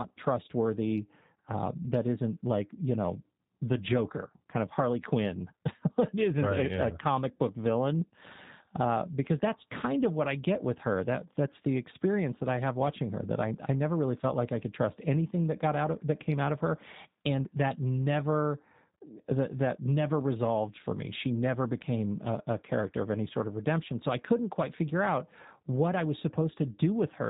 trustworthy. Uh, that isn't like you know the Joker, kind of Harley Quinn. it isn't right, a, yeah. a, comic book villain uh, because that's kind of what I get with her. That that's the experience that I have watching her. That I I never really felt like I could trust anything that got out of, that came out of her, and that never that that never resolved for me. She never became a, a, character of any sort of redemption. So I couldn't quite figure out what I was supposed to do with her